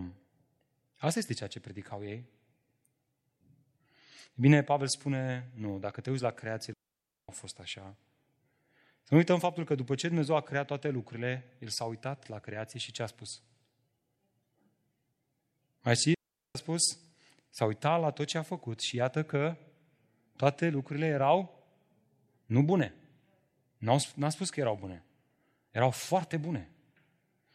Asta este ceea ce predicau ei. Bine, Pavel spune, nu, dacă te uiți la creație, fost așa. Să nu uităm faptul că după ce Dumnezeu a creat toate lucrurile, El s-a uitat la creație și ce a spus? Mai știi, spus? S-a uitat la tot ce a făcut și iată că toate lucrurile erau nu bune. N-a spus că erau bune. Erau foarte bune.